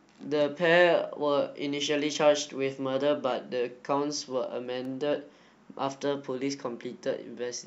the pair were initially charged with murder but the counts were amended after police completed